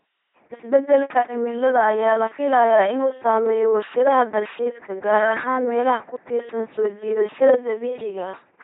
Isbeddelka cimilada ayaa la filayaa inuu saameeyo warshadaha dalxiiska, gaar ahaan meelaha ku tiirsan soo jiidashada dabiiciga ah.